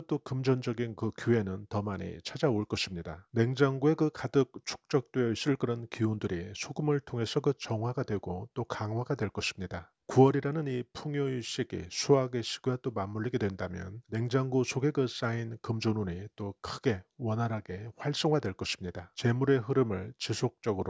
또 금전적인 그 기회는 더 많이 찾아올 것입니다. 냉장고에 그 가득 축적되어 있을 그런 기운들이 소금을 통해서 그 정화가 되고 또 강화가 될 것입니다. 9월이라는 이 풍요의 시기, 수확의 시기와 또 맞물리게 된다면 냉장고 속에 그 쌓인 금전운이 또 크게 원활하게 활성화될 것입니다. 재물의 흐름을 지속적으로